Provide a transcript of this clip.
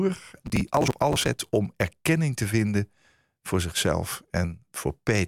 die alles op alles zet om erkenning te vinden voor zichzelf en voor